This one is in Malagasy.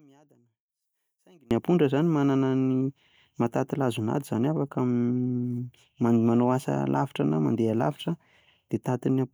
miadana. Saingy ny ampondra izany manana ny mahatanty lazon'ady izany, izany hoe afaka manao asa alavitra na mandeha alavitra dia tantin'ny